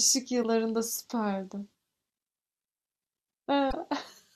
gençlik yıllarında süperdi. Eee,